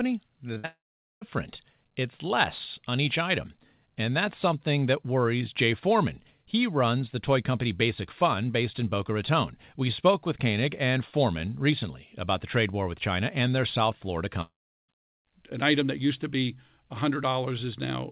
that's different. It's less on each item. And that's something that worries Jay Foreman. He runs the toy company Basic Fun, based in Boca Raton. We spoke with Koenig and Foreman recently about the trade war with China and their South Florida An item that used to be $100 is now